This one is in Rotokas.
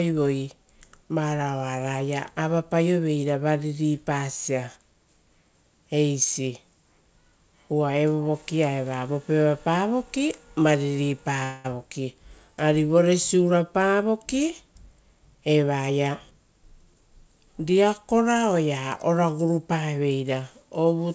varao oaraia avapaioveira variripasia eisi. Uva evovoki-ia eva vopevapa voki variripa voki. Voresiurapa voki, evaia riakora oea ora gurupa veira,